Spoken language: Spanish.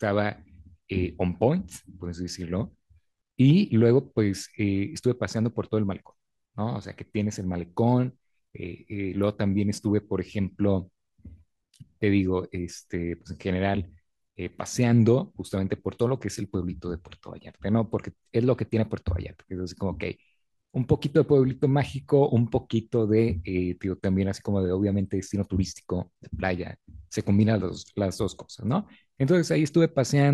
estaba eh, on point, por así decirlo. Y luego, pues, eh, estuve paseando por todo el malecón, ¿no? O sea, que tienes el malecón. eh, eh, luego también estuve, por ejemplo, te digo, este, pues en general, eh, paseando justamente por todo lo que es el pueblito de Puerto Vallarta, ¿no? Porque es lo que tiene Puerto Vallarta, que es así como, ok, un poquito de pueblito mágico, un poquito de, eh, digo, también así como de obviamente destino turístico, de playa, se combinan los, las dos cosas, ¿no? Entonces ahí estuve paseando